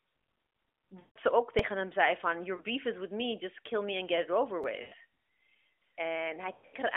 wat ze ook tegen hem zei van, your beef is with me, just kill me and get it over with. En hij keek haar